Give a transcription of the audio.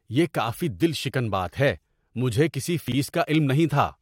یہ کافی دل شکن بات ہے۔ مجھے کسی فیس کا علم نہیں تھا۔